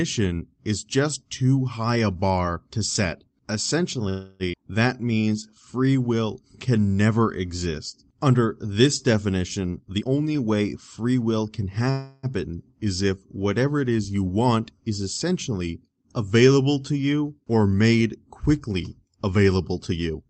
is just too high a bar to set. Essentially, that means free will can never exist. Under this definition, the only way free will can happen is if whatever it is you want is essentially available to you or made quickly available to you.